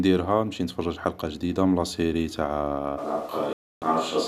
نديرها نروح نتفرج حلقة جديدة من المسلسل تاع العبقري, نعرف شا صرا